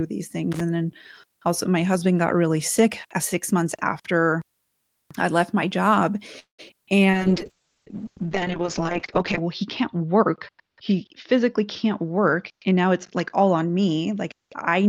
these things. And then also, my husband got really sick uh, six months after I left my job. And then it was like, okay, well, he can't work. He physically can't work. And now it's like all on me. Like, I